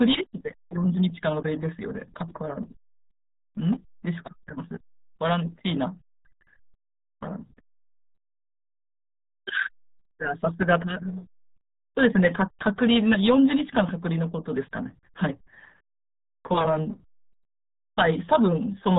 離ですね。40日間の隔離ですよね。かっこ笑うん。ですかってます。ワランティーナ。ワラン。いや、さすがた、そうですね。か、隔離な、40日間の隔離のことですかね。はい。コアラン。はい。多分、そ